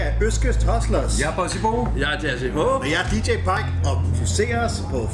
er Østkyst Hustlers. Jeg er Bo. Jeg er Jazzy H. Og jeg er DJ Pike, og du ser os på